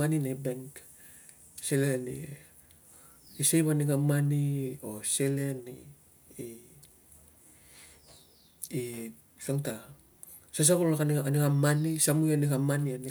mani nai bank. Selen i save ani kam mani o selen i, i, i suang ta, sasa kul ani, ani kam mani, samui ani i kame mani anei